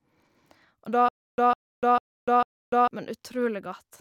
Og da men utrolig godt.